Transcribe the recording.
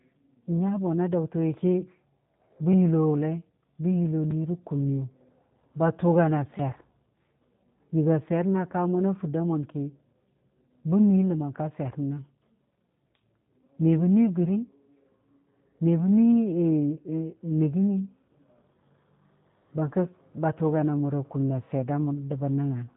n'nya bona daʊtən wi ki, bən yullo wʊllai, bən yullo ni rə kuniiyu ba tʊgana swiyer, yɨga swiyer na ka mwana fur da mʊn ki, bən nuii ləmmang ka swiyer bənəng, me bən nuii gɨrii, me bən nuii nɨggɨnii, bərkə ba tʊgan a mura kumna swiyer da mʊ bən nəngngan,